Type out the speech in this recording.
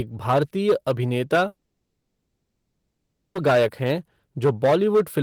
एक भारतीय अभिनेता, गायक हैं जो बॉलीवुड